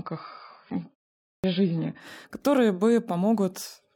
рамках жизни, которые бы помогут